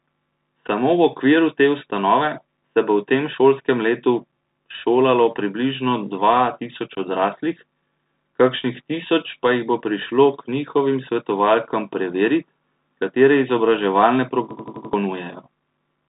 Samo v okviru te ustanove se bo v tem šolskem letu šolalo približno dva tisoč odraslih, kakšnih tisoč pa jih bo prišlo k njihovim svetovalkam preverit, katere izobraževalne programe ponujajo.